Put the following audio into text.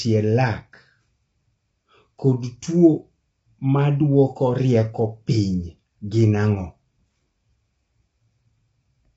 tie lak kod tuo maduoko piny rieko gin ang'o?